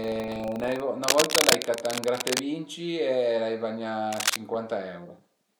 Ün-a volta l'ai catà ün grata e vinci e ai vagnà sincuanta euro